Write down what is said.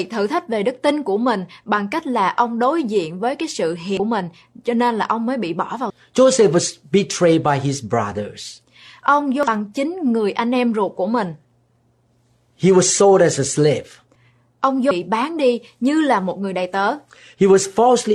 thử thách về đức tin của mình bằng cách là ông đối diện với cái sự hiện của mình, cho nên là ông mới bị bỏ vào Joseph was betrayed by his brothers. Ông Joseph bằng chính người anh em ruột của mình. He was sold as a slave. Ông bị bán đi như là một người đầy tớ. He was falsely